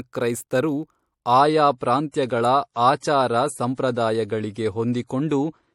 ಕ್ರೈಸ್ತರು ಆಯಾ ಪ್ರಾಂತ್ಯಗಳ ಆಚಾರ ಸಂಪ್ರದಾಯಗಳಿಗೆ ಹೊಂದಿಕೊಂಡು